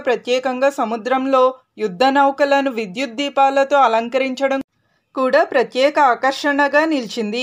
ప్రత్యేకంగా సముద్రంలో యుద్ధ నౌకలను విద్యుత్ దీపాలతో అలంకరించడం కూడా ప్రత్యేక ఆకర్షణగా నిలిచింది